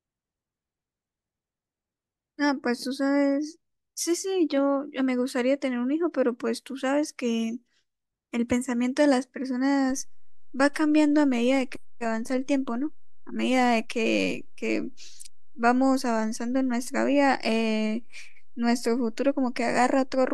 Ah, pues tú sabes, sí, sí, yo, yo me gustaría tener un hijo, pero pues tú sabes que el pensamiento de las personas va cambiando a medida de que avanza el tiempo, ¿no? A medida de que, que vamos avanzando en nuestra vida, eh, nuestro futuro como que agarra otro